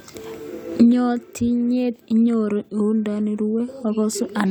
Ngotitinyei inyoru uindo irue ,ikosu